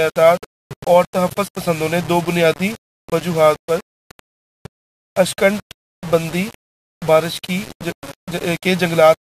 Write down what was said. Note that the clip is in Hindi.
हयात और तहफ़ पसंदों ने दो बुनियादी वजूहत पर अशकंट बंदी बारिश की ज, ज, के जंगलात